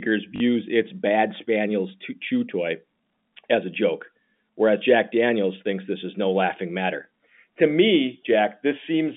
views its Bad Spaniel's chew toy as a joke, whereas Jack Daniels thinks this is no laughing matter. To me, Jack, this seems